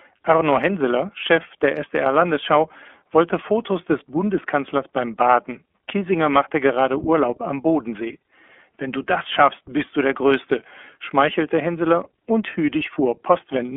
Arno Henseler, Chef der SDR Landesschau, wollte Fotos des Bundeskanzlers beim Baden. Kiesinger machte gerade Urlaub am Bodensee. Wenn du das schaffst, bist du der Größte, schmeichelte Henseler und Hüdig fuhr postwendend